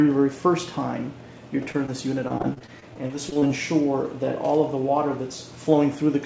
very first time you turn this unit on, and this will ensure that all of the water that's flowing through the